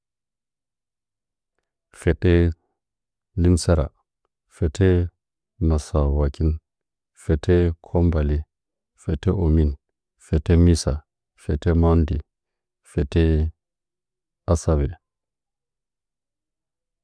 fətə lɨmsara fətə masəwakin, fətə kwanggwale fətə omin fətə misa fətə maundə fətə asavə